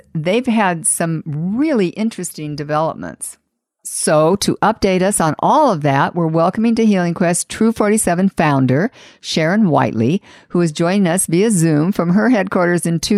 they've had some really interesting developments. So, to update us on all of that, we're welcoming to Healing Quest True 47 founder, Sharon Whiteley, who is joining us via Zoom from her headquarters in